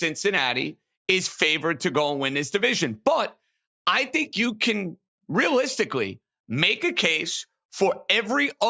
Cincinnati is favored to go and win this division. But I think you can realistically make a case for every